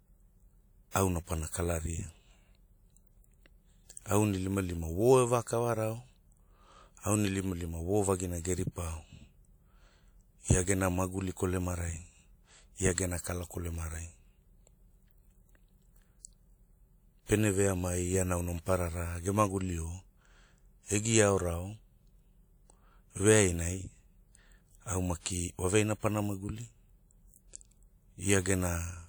Auna pana kalaria, aunilimalima wo eva kavarao, aunilimalima wo vagina ge ripao, ia gena maguli kolemarai, ia gena kala kolemarai, pene veamai ia nauna maparara ge magulio, e gia aovao, veainai, au maki wa veaina pana maguli, ia gena,